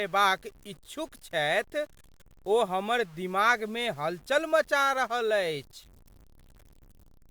उठयबाक इच्छुक छथि ओ हमर दिमागमे हलचल मचा रहल अछि।